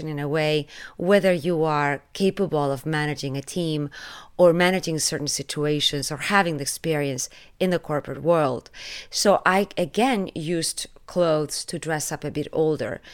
in a way whether you are capable of managing a team or managing certain situations or having the experience in the corporate world. So I again used clothes to dress up a bit older.